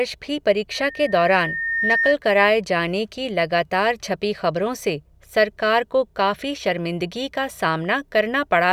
भी परीक्षा के दौरान, नक़ल कराए जाने की लगातार छपी ख़बरों से, सरकार को काफ़ी शर्मिंदगी का सामना करना पड़ा